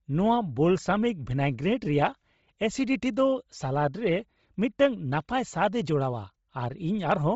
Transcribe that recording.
ᱱᱚᱶᱟ balsamic vinaigrette ᱨᱮᱭᱟᱜ acidity ᱫᱚ ᱥᱟᱞᱟᱰ ᱨᱮ ᱢᱤᱫᱴᱟᱝ ᱱᱟᱯᱟᱭ ᱥᱟᱫᱼᱮ ᱡᱚᱲᱟᱣᱟ ᱟᱨ ᱤᱧ ᱟᱨᱦᱚᱸ